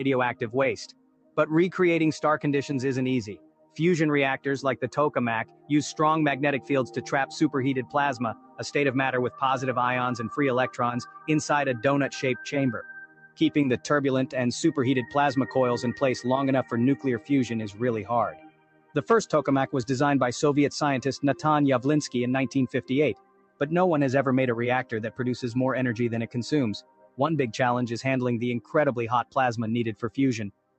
radioactive waste. But recreating star conditions isn't easy. Fusion reactors like the tokamak use strong magnetic fields to trap superheated plasma, a state of matter with positive ions and free electrons, inside a donut-shaped chamber. Keeping the turbulent and superheated plasma coils in place long enough for nuclear fusion is really hard. The first tokamak was designed by Soviet scientist Natan Yavlinsky in 1958, but no one has ever made a reactor that produces more energy than it consumes. One big challenge is handling the incredibly hot plasma needed for fusion.